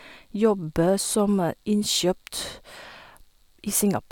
Jobbe som innkjøpt i Singapore.